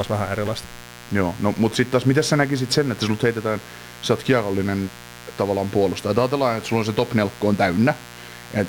taas vähän erilaista. Joo, no mutta sitten taas, miten sä näkisit sen, että sulla heitetään, sä oot kiekollinen tavallaan puolustaja. Ajatellaan, että sulla on se top nelkko on täynnä, että